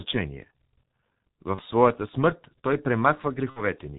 значение. В своята смърт той премахва греховете ни,